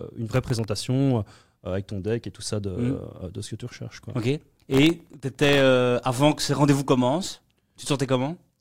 une vraie présentation avec ton deck et tout ça de, mmh. de ce que tu recherches. Quoi. Ok. Et t'étais euh, avant que ces rendez-vous commencent. Tu te sentais comment